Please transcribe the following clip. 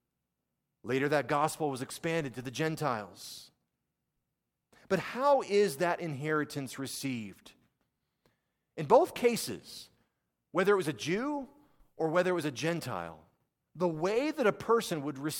Later, that gospel was expanded to the Gentiles. But how is that inheritance received? In both cases, whether it was a Jew or whether it was a Gentile, the way that a person would